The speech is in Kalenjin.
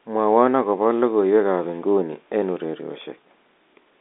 mwowon agopo logoiwek ab inguni en ureryosiek